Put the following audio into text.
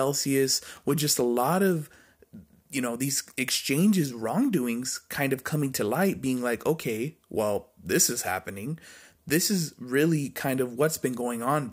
Celsius, with just a lot of you know, these exchanges, wrongdoings kind of coming to light, being like, okay, well, this is happening. This is really kind of what's been going on